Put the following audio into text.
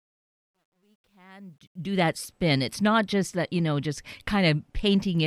that we can do that spin. It's not just that, you know, just kind of painting